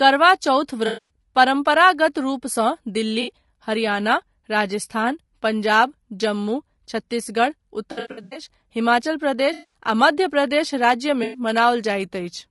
करवा चौथ परम्परागत रूपसँ दिल्ली, हरियाणा, राजस्थान, पंजाब, जम्मू, छत्तीसगढ़, उत्तर प्रदेश, हिमाचल प्रदेश, आ मध्य प्रदेश राज्यमे मनाओल जाइत अछि।